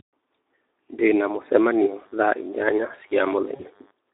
Ndĩ na mũcemanio thaa inyanya cia mũthenya